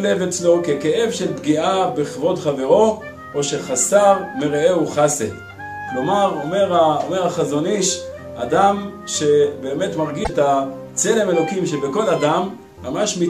לב אצלו ככאב של פגיעה בכבוד חברו, או שחסר מרעהו חסד. כלומר, אומר, אומר החזון איש, אדם שבאמת מרגיש את הצלם אלוקים שבכל אדם, ממש